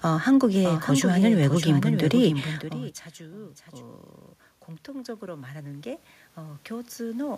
韓国국에거주하는외국인분들이자주공통적으로말하는게共通